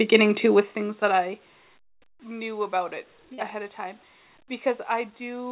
beginning too with things that I knew about it yeah. ahead of time because I do